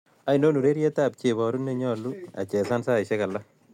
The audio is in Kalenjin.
Ainon urerietap cheboruu ne ny'olu achesan saisiek alak